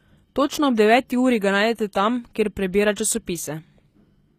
Točno ob deveti uri ga najdete tam, kjer prebira časopise.